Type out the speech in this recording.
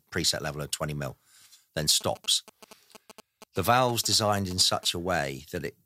preset level of 20 mil, then stops. The valve's designed in such a way that it